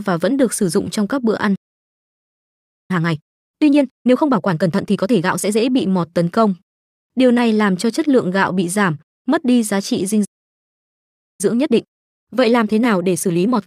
và vẫn được sử dụng trong các bữa ăn hàng ngày. Tuy nhiên, nếu không bảo quản cẩn thận thì có thể gạo sẽ dễ bị mọt tấn công. Điều này làm cho chất lượng gạo bị giảm, mất đi giá trị dinh dưỡng nhất định. Vậy làm thế nào để xử lý mọt